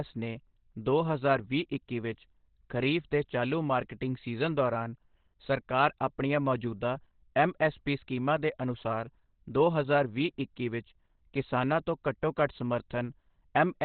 S ਨੇ ਦੋ ਹਜ਼ਾਰ ਵੀਹ-ਇੱਕੀ ਵਿਚ ਖਰੀਫ਼ ਦੇ ਚਾਲੂ ਮਾਰਕੀਟਿੰਗ ਸੀਜ਼ਨ ਦੌਰਾਨ, ਸਰਕਾਰ ਆਪਣੀਆਂ ਮੌਜੂਦਾ ਐੱਮ ਐੱਸ ਪੀ ਸਕੀਮਾਂ ਦੇ ਅਨੁਸਾਰ ਦੋ ਹਜ਼ਾਰ ਵੀਹ -ਇੱਕੀ ਵਿਚ ਕਿਸਾਨਾਂ ਤੋਂ ਘੱਟੋ ਘੱਟ ਸਮਰਥਨ ਐੱਮ